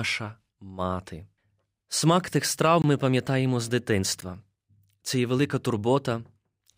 наша мати. Смак тих страв ми пам'ятаємо з дитинства. Це є велика турбота,